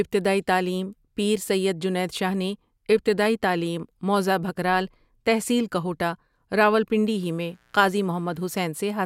ابتدائی تعلیم پیر سید جنید شاہ ؒ نے ابتدائی تعلیم موضع بھکرال تحصیل کہوٹہ راولپنڈی ہی میں قاضی محمد حسین سے